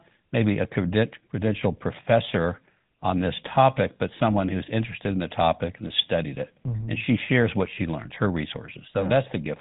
maybe a credentialed professor on this topic, but someone who's interested in the topic and has studied it. Mm-hmm. And she shares what she learns, her resources. So yeah. that's the gift